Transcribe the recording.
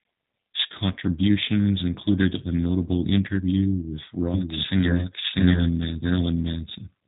His contributions include a notable interview with rock singer Marilyn Manson.